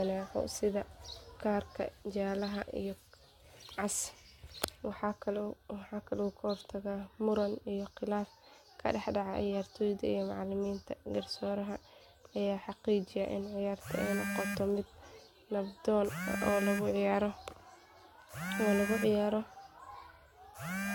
ganaaxyo sida kaarka jaalaha ah iyo cas, waxa uu ka hortagaa muran iyo khilaaf ka dhex dhaca ciyaartoyda iyo macalimiinta, garsooraha ayaa xaqiijiya in ciyaarta ay noqoto mid nabdoon oo lagu ciyaaro